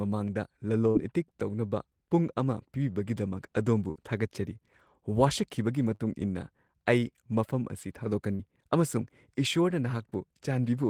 ꯃꯃꯥꯡꯗ ꯂꯂꯣꯜ-ꯏꯇꯤꯛ ꯇꯧꯅꯕ ꯄꯨꯡ ꯑꯃ ꯄꯤꯕꯤꯕꯒꯤꯗꯃꯛ ꯑꯗꯣꯝꯕꯨ ꯊꯥꯒꯠꯆꯔꯤ ꯫ ꯋꯥꯁꯛꯈꯤꯕꯒꯤ ꯃꯇꯨꯡ ꯏꯟꯅ ꯑꯩ ꯃꯐꯝ ꯑꯁꯤ ꯊꯥꯗꯣꯛꯀꯅꯤ, ꯑꯃꯁꯨꯡ ꯏꯁ꯭ꯋꯔꯅ ꯅꯍꯥꯛꯄꯨ ꯆꯥꯟꯕꯤꯕ ꯑꯣꯏꯁꯅꯨ